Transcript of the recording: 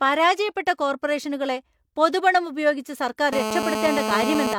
പരാജയപ്പെട്ട കോർപ്പറേഷനുകളെ പൊതുപണം ഉപയോഗിച്ച് സർക്കാർ രക്ഷപ്പെടുത്തേണ്ട കാര്യമെന്താ?